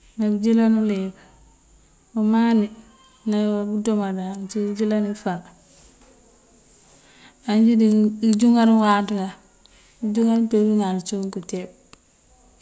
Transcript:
ná bëënjëëlan uliyëk, umani ná bëdomáanda ucíwi bëënjëëlan ifar. Á injí dí ngëëjúŋar ngëëwanţëngan, ngëënjúŋar bíimpeem pëŋal cíwun káanceep